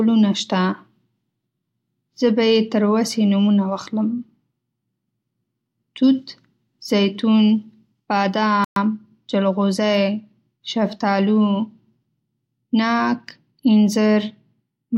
ډولونه شته، زه به یې تر وسې نومونه واخلم: توت، زیتون، بادام، جلغوزی، شفتالو، ناک، انځر،